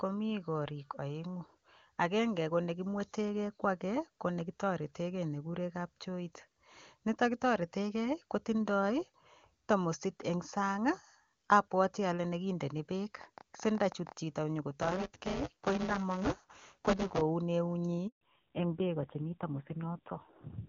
komii korik aeng'u, agenge ko negimwete gei, ko age ko negitoretegei nekigure kapchoit. Nitok kitoretegei kotindoi tamosit eng' sang' abwati ale nekindeni peek sindachut chito nyikotoretgei, koindamang' konyigo oun keut nyin eng' peek chemii tamosit notok.